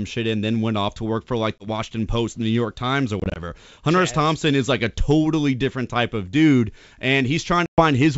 shit, and then went off to work for like Washington Post, the New York Times, or whatever. Hunter yes. S. Thompson is like a totally different type of dude, and he's trying find his